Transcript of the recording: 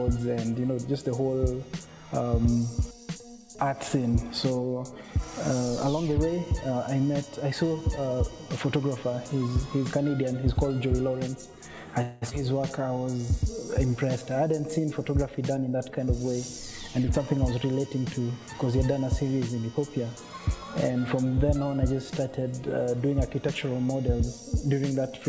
and you know just the whole um, art scene. So uh, along the way, uh, I met, I saw uh, a photographer. He's he's Canadian. He's called Joey Lawrence. I saw his work. I was impressed. I hadn't seen photography done in that kind of way, and it's something I was relating to because he had done a series in Ethiopia. And from then on, I just started uh, doing architectural models during that free